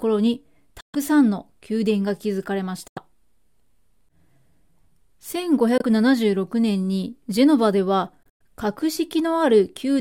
頃にたくさんの宮殿が築かれました。1576年にジェノバでは格式のある宮